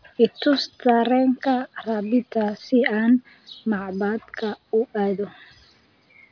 i tus tareenka rabita si aan macbadka u aado